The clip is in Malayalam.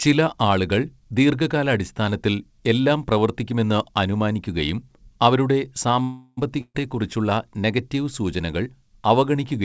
ചില ആളുകൾ ദീർഘകാലാടിസ്ഥാനത്തിൽ എല്ലാം പ്രവർത്തിക്കുമെന്ന് അനുമാനിക്കുകയും അവരുടെ സാമ്പത്തികത്തെക്കുറിച്ചുള്ള നെഗറ്റീവ് സൂചനകൾ അവഗണിക്കുകയും